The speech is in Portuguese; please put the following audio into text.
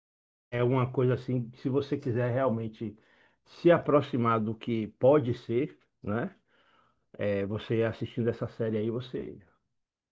é uma coisa assim, que se você quiser realmente se aproximar do que pode ser, né? É, você assistindo essa série aí, você.